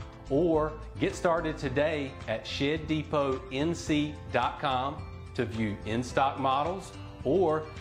or get started today at sheddepotnc.com to view in stock models or